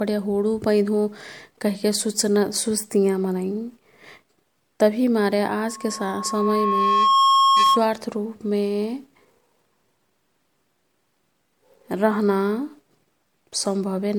बारेमे किल सुच्तियाँ तभिमारे आजके समयमेहे निस्वार्थ रुपलैके काम कर्ना बहुत कर्रा